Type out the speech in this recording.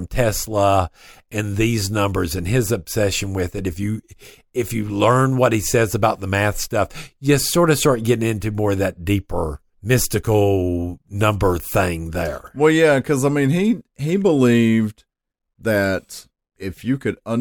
Tesla and these numbers and his obsession with it. If you if you learn what he says about the math stuff, you sort of start getting into more of that deeper mystical number thing there. Well, yeah, because I mean, he he believed that if you could